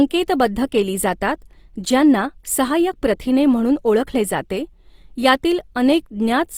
संकेतबद्ध केली जातात, ज्यांना सहाय्यक प्रथिने म्हणून ओळखले जाते, यातील अनेक ज्ञात